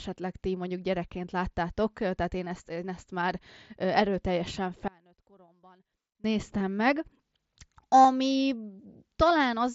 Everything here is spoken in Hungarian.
esetleg ti mondjuk gyerekként láttátok, tehát én ezt, én ezt már erőteljesen felnőtt néztem meg, ami talán